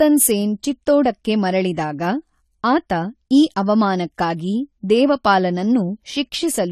ಸೇನ್ ಚಿತ್ತೋಡಕ್ಕೆ ಮರಳಿದಾಗ, ಆತ ಈ ಅವಮಾನಕ್ಕಾಗಿ ದೇವಪಾಲನನ್ನು ಶಿಕ್ಷಿಸಲು